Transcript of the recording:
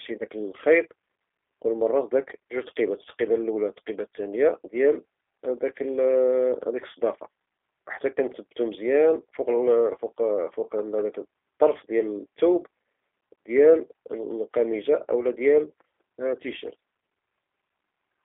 داك الخيط في كل مرة في داك التقيبات، التقيبة الأولى التقيبة الثانية ديال داك الصدفة، حتى كنتبتو مزيان فوق هداك الطرف ديال الثوب ديال القميجة أو ديال التيشيرت.